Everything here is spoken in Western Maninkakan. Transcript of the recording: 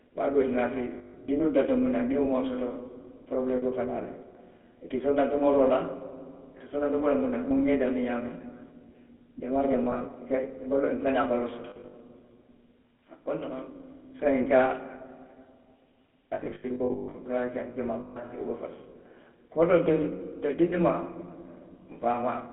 waatoo si naa sii dindiŋo dalita muŋ na. niŋ wo maŋ wo soto porobuleemoo ka naa le. Ite soŋ na domoroo la. nte soŋ na domoroo la ki nŋa i dalindi ňaamiŋ. jamaa jamaa. e i ka naa maloo soto; saayiŋ nka ka ke firigoo kono. nka a jamaa le ke firigoo kono. Kodoo de, ntelu dindinmaa, nfaamaa.